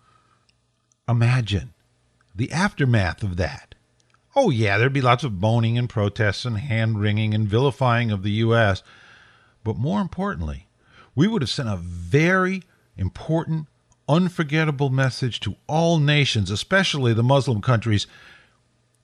Imagine the aftermath of that. Oh, yeah, there'd be lots of boning and protests and hand wringing and vilifying of the U.S. But more importantly, we would have sent a very important, unforgettable message to all nations, especially the Muslim countries